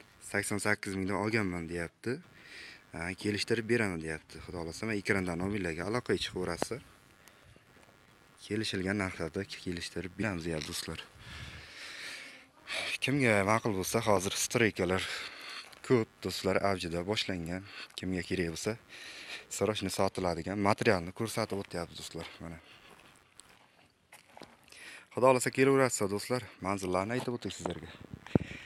sakson sakkiz mingdan olganman deyapti kelishtirib beraman deyapti xudo xohlasa man ekrandan nomerlarga aloqaga chiqaverasizlar kelishilgan narxlarda kelishtirib beramiz deyapti do'stlar kimga ma'qul bo'lsa hozir streykalar ko'p do'stlar avjida boshlangan kimga kerak bo'lsa срочно sotiladigan materialni ko'rsatib o'tyapti do'stlar mana xudo xohlasa kelaverasizlar do'stlar manzillarni aytib o'tdik sizlarga